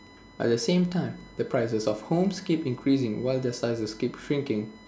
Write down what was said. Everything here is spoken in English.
at the same time the prices of homes keep increasing while their sizes keep shrinking